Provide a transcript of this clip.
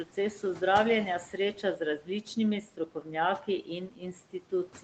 procesu zdravljenja sreča z različnimi strokovnjaki in institucijami.